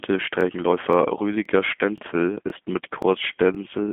Mittelstreckenläufer Rüdiger Stenzel ist mit Kurt Stenzel